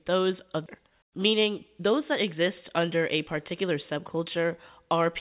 those of Meaning, those that exist under a particular subculture are